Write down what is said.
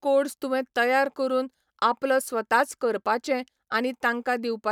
Codes तुवें तयार करून आपलो स्वताच करपाचे आनी तांकां दिवपाचे.